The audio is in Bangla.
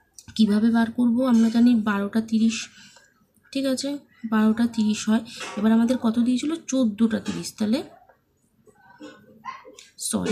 কিভাবে বার করব আমরা জানি বারোটা তিরিশ ঠিক আছে বারোটা তিরিশ হয় এবার আমাদের কত দিয়েছিল চোদ্দোটা তিরিশ তাহলে সরি